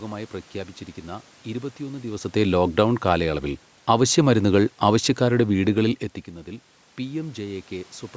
പ്രഖ്യാപിച്ചിരിക്കുന്ന ഇരുപത്തിയൊന്ന് ദിവസത്തെ ലോക്ഡൗൺ കാലയളവിൽ അവശ്യ മരുന്നുകൾ അവശ്യക്കാരുടെ വീടുകളിൽ എത്തിക്കുന്നതിൽ പിഎംജെഎകെ